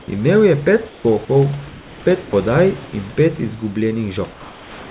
Imel je pet skokov, pet podaj in pet izgubljenih žog.